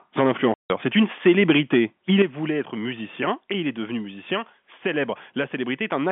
un influenceur. C'est une célébrité. Il voulait être musicien et il est devenu musicien célèbre. La célébrité est un à